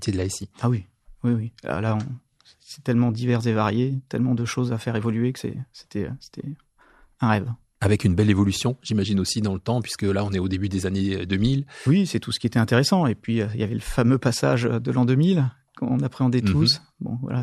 métiers de laSI Ah oui, oui, oui. Là, là on, c'est tellement divers et varié, tellement de choses à faire évoluer que c'était un rêve. Avec une belle évolution, j'imagine aussi dans le temps, puisque là on est au début des années 2000. Euh, oui, c'est tout ce qui était intéressant. Et puis euh, il y avait le fameux passage euh, de l'an 2000 qu'on appréhendait mhm. tous. Bon, voilà,